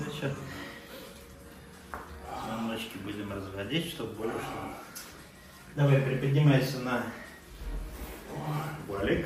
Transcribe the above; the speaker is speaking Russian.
сейчас. Звоночки будем разводить, чтобы больше. Давай, приподнимайся на валик.